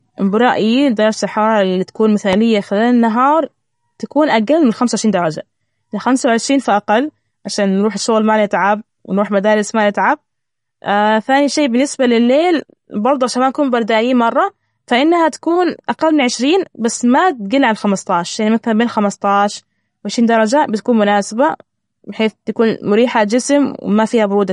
برأيي درجة الحرارة اللي تكون مثالية خلال النهار تكون أجل من خمسة وعشرين درجة، من خمسة وعشرين فأقل عشان نروح الشغل ما نتعب ونروح مدارس ما نتعب، ثاني شي بالنسبة لليل برضه عشان ما أكون برداليين مرة فإنها تكون أقل من عشرين بس ما تجل عن خمسة عشر يعني مثلا بين خمسة عشر، وعشرين درجة بتكون مناسبة بحيث تكون مريحة جسم وما فيها برودة